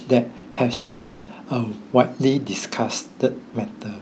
debt has a widely discussed matter